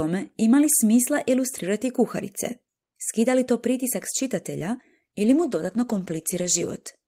tome ima li smisla ilustrirati kuharice, skida li to pritisak s čitatelja ili mu dodatno komplicira život,